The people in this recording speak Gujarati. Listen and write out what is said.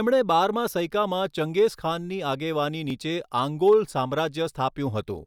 તેમણે બારમા સૈકામાં ચંગેઝખાનની આગેવાની નીચે આંગોલ સામ્રાજ્ય સ્થાપ્યું હતું.